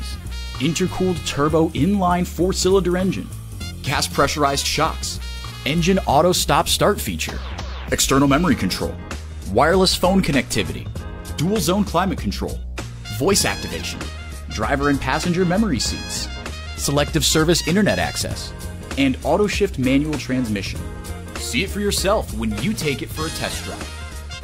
intercooled turbo inline four cylinder engine, gas pressurized shocks, engine auto stop start feature, external memory control, wireless phone connectivity, dual zone climate control, voice activation, driver and passenger memory seats, selective service internet access, and auto-shift manual transmission. See it for yourself when you take it for a test drive.